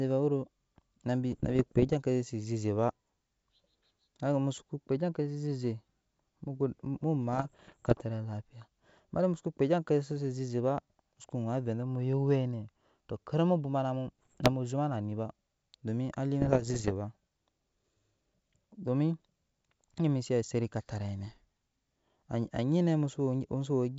vɛɛ wero bi kpaa ovɛɛ ke sosi zeze ama mu soko kpaa egya ki eze mu ma ekaturai lafia musoko kpaa egya ke sesi zeze avɛɛ muya owɛ nɛ to ker mu bwoma namu zhema nani ba domi ali ni sa zeze ba domu iden bi ziya eset katarai nɛ a a nyinɛ musu musu woo